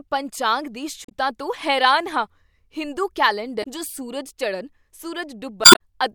ਪੰਚਾਂਗ ਦੀ ਸ਼ੁੱਧਤਾ ਤੋਂ ਹੈਰਾਨ ਹਾਂ, ਹਿੰਦੂ ਕੈਲੰਡਰ ਜੋ ਸੂਰਜ ਚੜ੍ਹਨ, ਸੂਰਜ ਡੁੱਬਣ ਅਤੇ